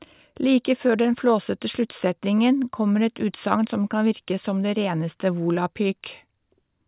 Like før den flåsete sluttsetningen, kommer et utsagn som kan virke som det reneste volapyk.